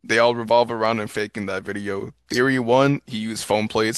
They all revolve around him faking that video. Theory one, he used foam plates,